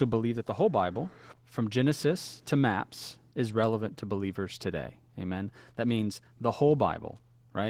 believe that the whole Bible, from Genesis to maps, is relevant to believers today. Amen. That means the whole Bible, right?